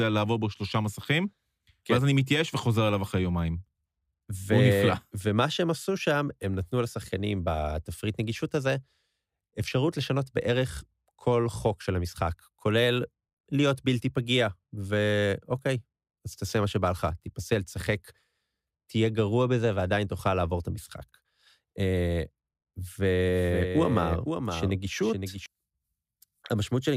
לעבור בו שלושה מסכים, כן. ואז אני מתייאש וחוזר אליו אחרי יומיים. ו- הוא נפלא. ומה שהם עשו שם, הם נתנו לשחקנים בתפריט נגישות הזה, אפשרות לשנות בערך כל חוק של המשחק, כולל להיות בלתי פגיע, ואוקיי, אז תעשה מה שבא לך, תיפסל, תשחק, תהיה גרוע בזה ועדיין תוכל לעבור את המשחק. אה, והוא אמר שנגישות, המשמעות של